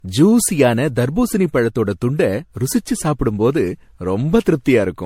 ஜூஸியான தர்பூசணி பழத்தோட துண்ட ருசிச்சு சாப்பிடும்போது ரொம்ப திருப்தியா இருக்கும்.